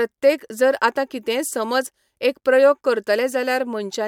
प्रत्येक जर आतां कितेंय समज एक प्रयोग करतले जाल्यार मनशांची